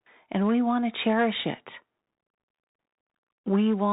and we want to cherish it. We want